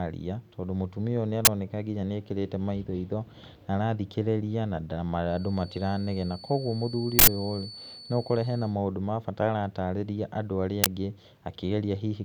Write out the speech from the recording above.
araria tondũ mũtumia ũyũ nĩaroneka nĩekĩrĩte maithoitho na arathikĩrĩria na andũ matiranegena kwoguo mũthuri ũyũ rĩ no ũkore hena maũndũ ma bata aratarĩria andũ arĩa angĩ akĩgeria hihi